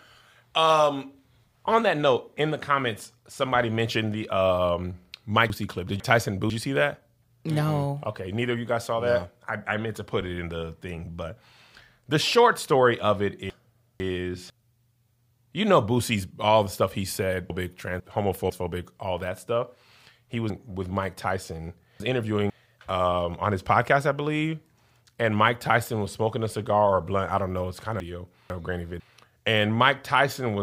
Um, on that note, in the comments, somebody mentioned the um, Mike Tyson Boosie clip. Did you see that? No. Mm-hmm. Okay, neither of you guys saw that. No. I, I meant to put it in the thing, but the short story of it is you know Boosie's all the stuff he said, homophobic, transphobic, all that stuff. He was interviewing with Mike Tyson um, on his podcast, I believe, and Mike Tyson was smoking a cigar or a blunt. I don't know. It's kind of a grainy video. And Mike Tyson